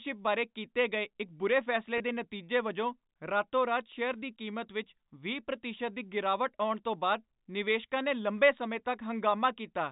ਬਾਰੇ ਕੀਤੇ ਗਏ ਇੱਕ ਬੁਰੇ ਫ਼ੈਸਲੇ ਦੇ ਨਤੀਜੇ ਵਜੋਂ ਰਾਤੋ ਰਾਤ ਸ਼ੇਅਰ ਦੀ ਕੀਮਤ ਵਿੱਚ ਵੀਹ ਪ੍ਰਤੀਸ਼ਤ ਦੀ ਗਿਰਾਵਟ ਆਉਣ ਤੋਂ ਬਾਅਦ ਨਿਵੇਸ਼ਕਾਂ ਨੇ ਲੰਬੇ ਸਮੇਂ ਤੱਕ ਹੰਗਾਮਾ ਕੀਤਾ